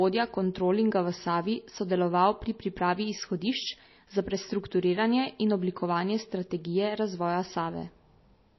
vodja kontrolinga v Savi sodeloval pri pripravi izhodišč za prestrukturiranje in oblikovanje strategije razvoja Save.